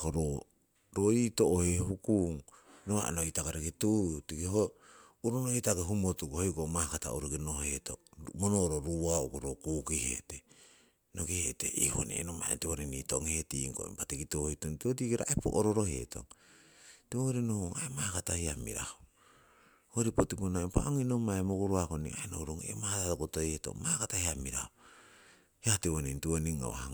nawako ro yii to'he hukuung nawa'ko ro noitangoriki tuyu, tiki ho urunoitangi humotuku, hoiko mahkata uruki no'hetong monoro ruwau'ku ro kukihete, nokihete iih onne nommai tiwori nii tonghe tingkong impa tiki tiwo huitong tiwo tikiro aii po'roroheton. Tiwongori nohungong ong aii mahkata hiya mirahu. Hoyori poti ponna impa ongi nommai noi mukuruwaku ningii nuhurungong mahkata toku toyi'hetong, mahkata hiya mirahu, hiya tiwoning tiwoning ngawah